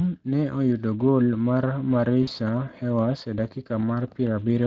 ne oyudo gol mar Marisa Ewers e dakika mar